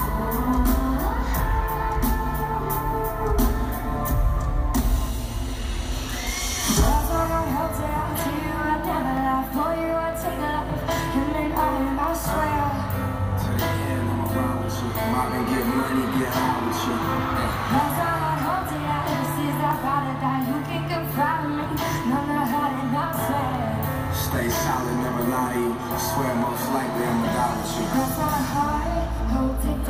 swear. To I'ma ride get money, get out with you. all I that body that you can me. I swear? Stay solid, never lie to you. I swear most likely I'ma die